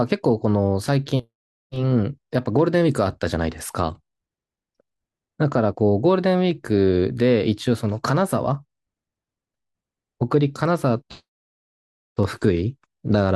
結構この最近、やっぱゴールデンウィークあったじゃないですか。だからこう、ゴールデンウィークで一応その金沢、北陸金沢と福井、だか